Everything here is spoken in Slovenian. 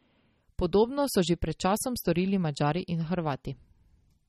Podobno so že pred časom storili Madžari in Hrvati.